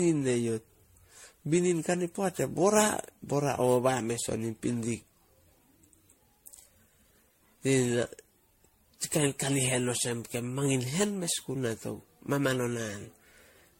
ne youh. Kani poat e bora- bora oba mes on in pindik. tsi kain kanihen olsem ke mamangin hen mes guna to maman o naan.